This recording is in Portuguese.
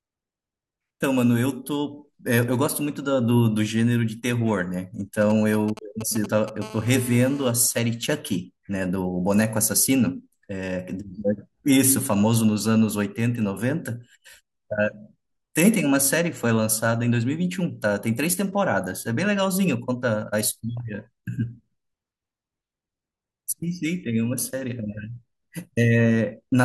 Então, mano, eu tô. é, eu gosto muito da- do, do gênero de terror, né? Então, eu, assim, eu, tava- eu tô revendo a série Chucky, né? Do boneco assassino. É, que- é isso, famoso nos anos 80 e 90. Tem, tem uma série que foi lançada em dois mil e e vinte e um, tá? Tem três temporadas. É bem legalzinho, conta a história. Sim, sim, tem uma série. né? É, Na